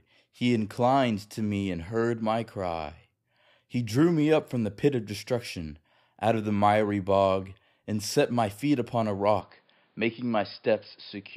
He inclined to me and heard my cry. He drew me up from the pit of destruction, out of the miry bog, and set my feet upon a rock, making my steps secure.